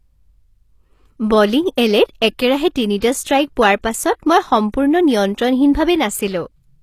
Bowling এলে'ত একেৰাহে তিনিটা ষ্ট্ৰাইক পোৱাৰ পাছত মই সম্পূৰ্ণ নিয়ন্ত্ৰণহীনভাৱে নাচিলোঁ।